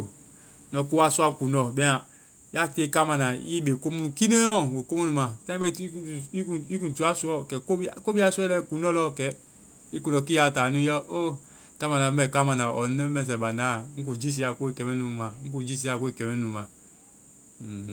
o. Ko wa sɔa ŋ kuŋdɔ. Bɛm a tiie kamana, i be komunu kiinɛiɔ. Woi komunu ma taaiɛ bɔ, i kuŋ-i kuŋ toa susɔ i kuŋndɔ lɔɔ kɛ i kundɔkiiɛ a taa nu. I yɔ o, taai mu banda ŋ bɛ kaama na. ɔɔ ŋ lenmɛsɛ bandaa. I kuŋ jiisiia koe kɛmɛ nuo ma. I kuŋ jiisiia koe kɛmɛ nu nu